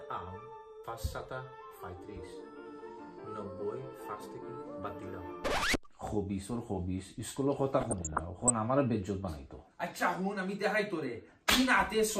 আম পাঁচ সাতা পঁয়ত্রিশ নব্বই পাঁচ থেকে বাদ দিলাম হবিসর হবিস স্কুলের কথা শুনে না ওখান আমার বেজ্জত বানাইতো আচ্ছা হুন আমি দেখাই তোরে তিন হাতে